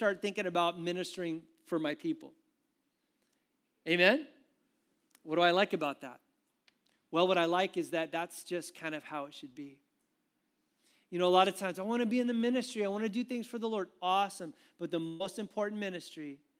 start thinking about ministering for my people. Amen? What do I like about that? Well, what I like is that that's just kind of how it should be. You know, a lot of times I want to be in the ministry, I want to do things for the Lord. Awesome. But the most important ministry